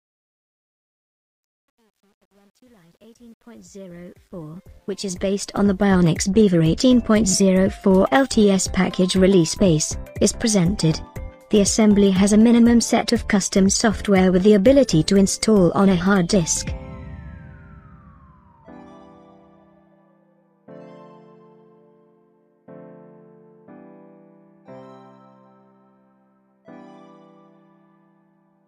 of the 32-bit distribution of run 18.04, which is based on the Bionic Beaver 18.04 LTS package release base, is presented. The assembly has a minimum set of custom software with the ability to install on a hard disk.